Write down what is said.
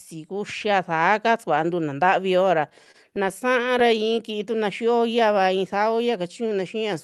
kuxia, saa kasuantu na'a ntavi yoara, na'a sa'a i'i kiituna xii ollava, i'i saa olla kachiñuna xia